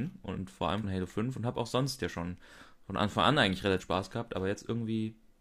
und vor allem von Halo 5 und habe auch sonst ja schon von Anfang an eigentlich relativ Spaß gehabt, aber jetzt irgendwie